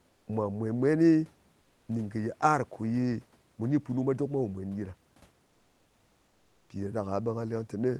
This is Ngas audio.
mwa mwèn-mweni nɗìn kɨ yiar kò ye mu ni punu mwa dok mwa pò mwen gyɨ ɗa. Mpì ɗa ɗak-a ɓe